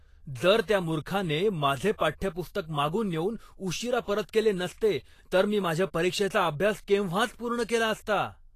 जर त्या मूर्खाने माझे पाठ्यपुस्तक मागून नेऊन उशिरा परत केले नसते तर मी माझ्या परीक्षेचा अभ्यास केव्हाच पूर्ण केला असता.